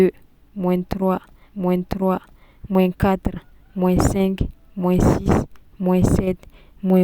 deux, moins trois, moins quatre, moins cinq, moins six, moins sept, moins